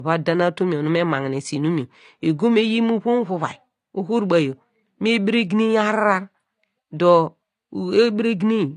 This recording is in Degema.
eva, dan atomn nu me magnese lnum yor ego meyi mu ivom uvuvai ohobura yor me beregena ahrar dor, eberegnen